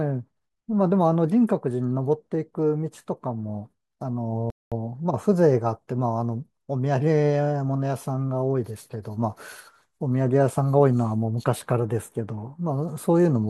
い。まあでも、あの、銀閣寺に登っていく道とかも、あの、まあ、風情があって、まあ、あの、お土産物屋さんが多いですけど、まあ、お土産屋さんが多いのはもう昔からですけど、まあ、そういうのも